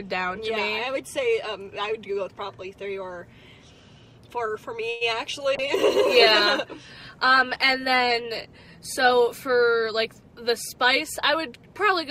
down to yeah, me. I would say um, I would go with probably three or for for me actually. yeah. Um, and then so for like the spice, I would probably go